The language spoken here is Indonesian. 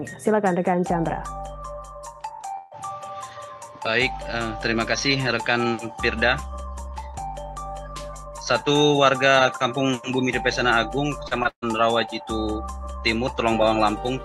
Silakan rekan Chandra. Baik, eh, terima kasih rekan Pirda satu warga kampung Bumi Depesana Agung, Kecamatan Rawajitu Timur, Tolong Bawang Lampung,